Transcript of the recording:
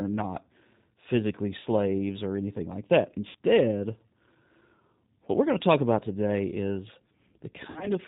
not physically slaves or anything like that. Instead, what we're going to talk about today is the kind of